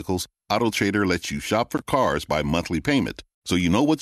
vehicles, Auto Trader lets you shop for cars by monthly payment, so you know what